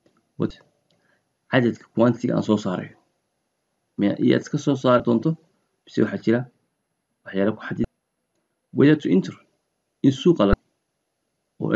what xadadka quantity aan soo saarayo miya iyaad iska soo saaraysaa doonto bise waxaa jira waxyaala ku xadidaya whether to enter in suuqa oo